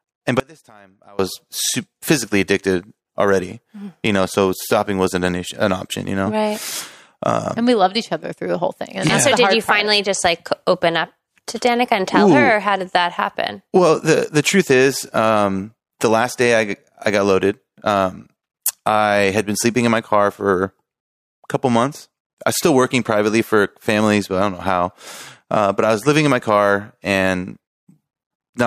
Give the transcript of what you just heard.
And by was su- physically addicted already, mm-hmm. you know, so stopping wasn't an, issue, an option, you know? Right. Um, and we loved each other through the whole thing. And, yeah. so, did you part. finally just like open up to Danica and tell Ooh. her, or how did that happen? Well, the the truth is, um, the last day I I got loaded, um, I had been sleeping in my car for a couple months. I was still working privately for families, but I don't know how. Uh, but I was living in my car and not